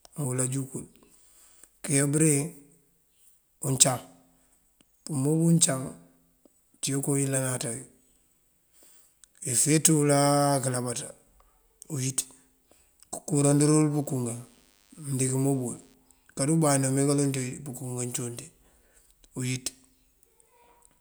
Awël anjúg wël. Ayá bëreŋ uncaŋ, pëmob uncaŋ cíwun koowu yëlanáaţa wí këfeeţú wël këlabaţa uwíţ, kënkurandërël pënkungan mëëndiŋ këmob wël. Karu mbandí umeloŋ ţí pënkungan cíwun ţí uwíţ.